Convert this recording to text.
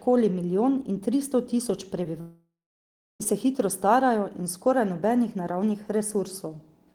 okoli milijon in tristo tisoč prebivalcev, ki se hitro starajo, in skoraj nobenih naravnih resursov.